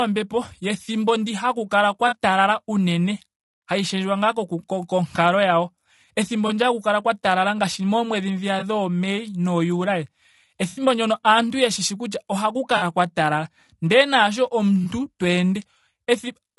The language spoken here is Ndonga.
yombepo yethimbo ndi haku kala kwa talala unene. Hayi shendjwa ngaa konkalo yawo. Ethimbo ndi haku kala kwa talala ngaashi moomwedhi dhiya dhoo may noo july. ethimbo ndyono aantu yeshishi kutya ohaku kala kwa talala. Ndele naasho omuntu yo ende ethi